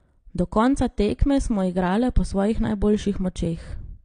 Do konca tekme smo igrale po svojih najboljših močeh.